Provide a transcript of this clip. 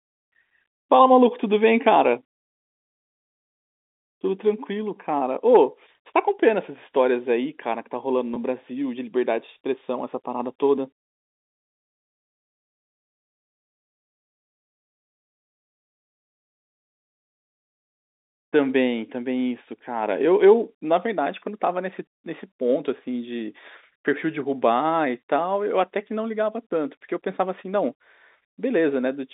Fala, maluco, tudo bem, cara? Tudo tranquilo, cara. Ô, você tá acompanhando essas histórias aí, cara, que tá rolando no Brasil de liberdade de expressão, essa parada toda? Também, também isso, cara. Eu, eu, na verdade, quando tava nesse, nesse ponto, assim, de perfil derrubar e tal, eu até que não ligava tanto, porque eu pensava assim, não, beleza, né? Do